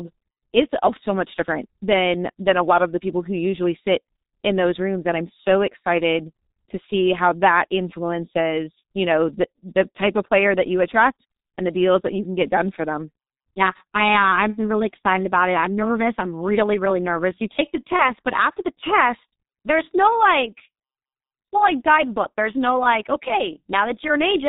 is oh, so much different than than a lot of the people who usually sit in those rooms. And I'm so excited to see how that influences, you know, the, the type of player that you attract and the deals that you can get done for them. Yeah, I uh, I'm really excited about it. I'm nervous. I'm really really nervous. You take the test, but after the test, there's no like well like guidebook. There's no like okay, now that you're an agent,